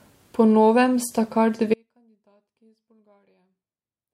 Po novem sta kar dve